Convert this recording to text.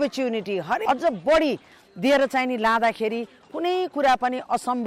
opportunity हरेक अझ बढी दिएर चाहिँ नि लाँदाखेरि कुनै कुरा पनि असम्भव